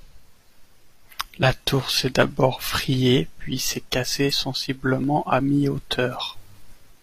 La tour s'est d'abord vrillée, puis s'est cassée sensiblement à mi-hauteur.